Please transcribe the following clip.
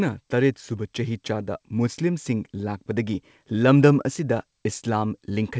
ꯇꯔꯦꯠꯁꯨꯕ ꯆꯍꯤꯆꯥꯗ ꯃꯨꯁꯂꯤꯝꯁꯤꯡ ꯂꯥꯛꯄꯗꯒꯤ ꯂꯝꯗꯝ ꯑꯁꯤꯗ ꯢꯁꯂꯥꯝ